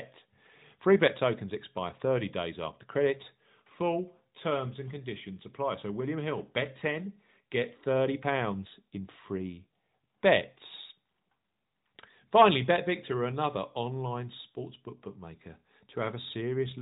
bet. Free bet tokens expire 30 days after credit. Full terms and conditions apply. So, William Hill, bet 10, get £30 in free bets. Finally, BetVictor are another online sportsbook bookmaker to have a serious